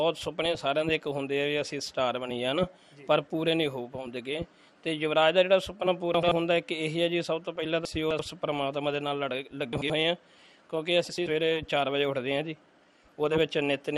ਬਹੁਤ ਸੁਪਨੇ ਸਾਰਿਆਂ ਦੇ ਇੱਕ ਹੁੰਦੇ ਆ ਵੀ ਅਸੀਂ ਸਟਾਰ ਬਣੀ ਜਾਣ ਪਰ ਪੂਰੇ ਨਹੀਂ ਹੋ ਪਾਉਂਦੇਗੇ ਤੇ ਯੁਵਰਾਜ ਦਾ ਜਿਹੜਾ ਸੁਪਨਾ ਪੂਰਾ ਹੁੰਦਾ ਇੱਕ ਇਹ ਹੈ ਜੀ ਸਭ ਤੋਂ ਪਹਿਲਾਂ ਤਾਂ ਅਸੀਂ ਉਸ ਪਰਮਾਤਮਾ ਦੇ ਨਾਲ ਲੱਗੇ ਹੋਏ ਆ ਕਿਉਂਕਿ ਅਸੀਂ ਸਵੇਰੇ 4 ਵਜੇ ਉੱਠਦੇ ਆ ਜੀ ਉਹਦੇ ਵਿੱਚ ਨਿਤਨੇਮ